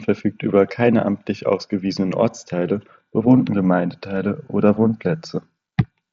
verfügt über keine amtlich ausgewiesenen Ortsteile, bewohnten Gemeindeteile oder Wohnplätze.